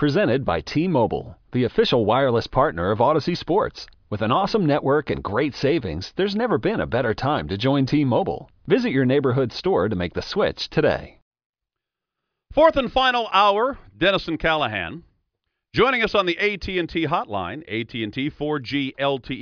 Presented by T Mobile, the official wireless partner of Odyssey Sports. With an awesome network and great savings, there's never been a better time to join T Mobile. Visit your neighborhood store to make the switch today. Fourth and final hour, Dennis and Callahan. Joining us on the AT&T hotline, AT&T 4G LTE